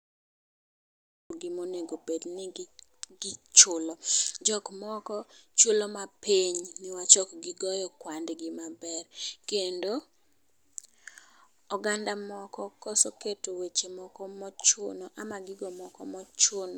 gi monego bed ni gichulo. Jok moko chulo mapiny newach ok gigoyo kwand gi maber kendo oganda moko koso keto weche moko mochuno ama gigo moko mochuno